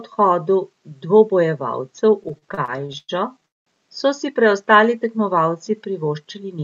odhodu dvobojevalcev v kajžo so si preostali tekmovalci privoščili